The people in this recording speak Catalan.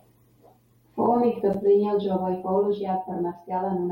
Fou amic de Plini el Jove i fou elogiat per Marcial en un